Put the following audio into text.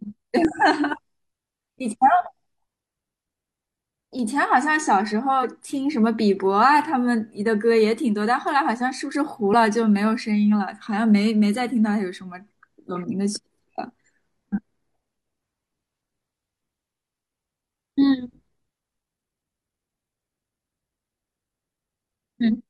以前以前好像小时候听什么比伯啊，他们的歌也挺多，但后来好像是不是糊了就没有声音了，好像没没再听到有什么有名的曲子了。嗯嗯，